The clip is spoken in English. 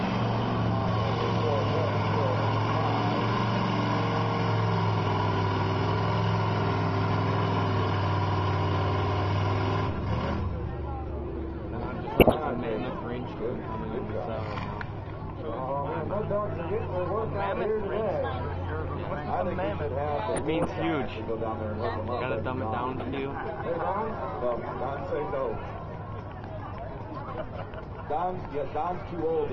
don't work out here today. I think mammoth have it means huge. Go down there and look them up. Gotta dumb it down to you. Hey, Don? Don, say no. Don's, yeah, Don's too old